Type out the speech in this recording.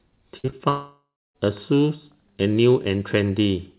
Tefal Asus and New and Trendy